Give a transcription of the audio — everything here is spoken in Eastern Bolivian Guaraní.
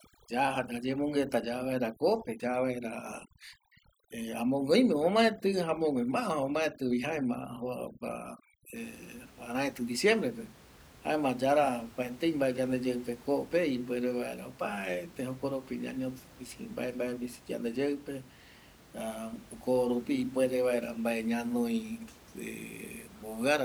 yaja yayemongueta ya vaera ko pe amogüe oime ma omaeti jaema okua arata diciembre pe jaema yarata opaetei vae ko pe ipuere vaera mbae ñanoi vovi ara